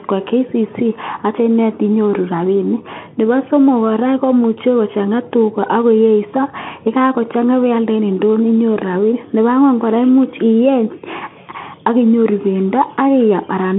sinyoru rapisheek, Nepo somok imuchi ieeny sikenyoru. pendo ,imuchi ialde chegoo kopa kampunit ap (KCC)